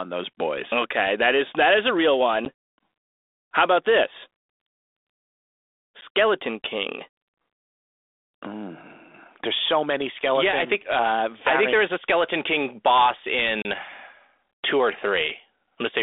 on those boys. Okay, that is that is a real one. How about this? Skeleton King. Mm. There's so many skeleton. Yeah, I think uh, I think there is a Skeleton King boss in two or three. I'm gonna say